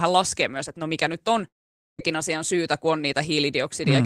vähän laskea myös, että no mikä nyt on minkäkin asian syytä, kun on niitä hiilidioksidiekvivalentteja